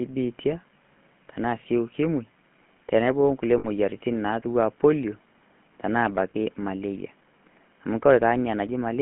ibiitia tanaa sii ukimwi tenebo oonkule moyiarritin natua polio tanaa abaki malaria [cs[ amu kore taa ina naji malaria